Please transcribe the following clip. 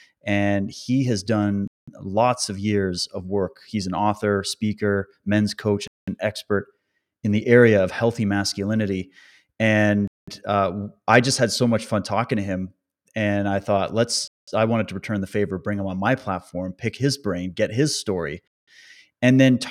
and he has done lots of years of work. He's an author, speaker, men's coach, and expert in the area of healthy masculinity and uh, I just had so much fun talking to him. And I thought, let's. I wanted to return the favor, bring him on my platform, pick his brain, get his story, and then